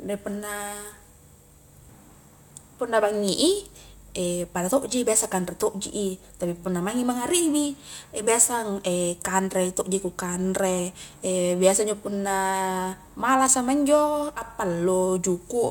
Punna punna bangngi i pada tokji biasa kanre tokji i, biasa kanre tokji i tapi punna maingi mangngaribi biasa kanre tokji ku kanre, biasa injo punna malasa ma injo appalu juku',